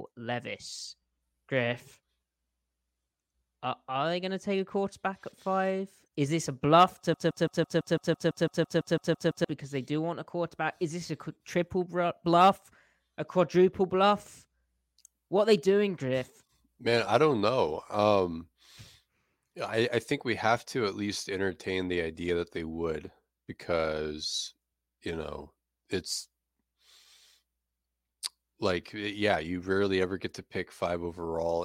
Levis. Griff, are, are they going to take a quarterback at five? Is this a bluff to because they do want a quarterback? Is this a triple bluff? A quadruple bluff? What are they doing, Griff? Man, I don't know. Um, I, I think we have to at least entertain the idea that they would because, you know, it's like eh, yeah you rarely ever get to pick five overall